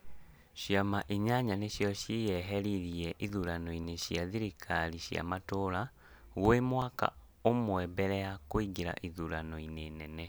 Ciama inyanya nĩcio ciyehiririe ithurano-inĩ cia thikari cia matura, gwĩ mwaka ũmwe mbere ya kuingira ithurano-inĩ nene